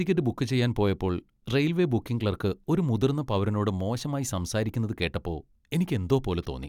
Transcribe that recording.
Ticket book ചെയ്യാൻ പോയപ്പോൾ railway booking clerk ഒരു മുതിർന്ന പൗരനോട് മോശമായി സംസാരിക്കുന്നത് കേട്ടപ്പോ എനിക്ക് എന്തോ പോലെ തോന്നി.